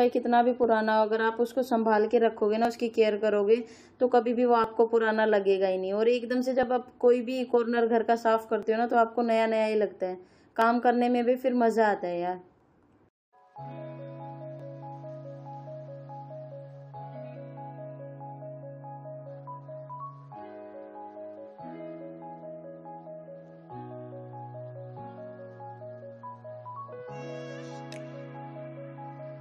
चाहे कितना भी पुराना हो अगर आप उसको संभाल के रखोगे ना उसकी केयर करोगे तो कभी भी वो आपको पुराना लगेगा ही नहीं और एकदम से जब आप कोई भी कॉर्नर घर का साफ़ करते हो ना तो आपको नया नया ही लगता है काम करने में भी फिर मज़ा आता है यार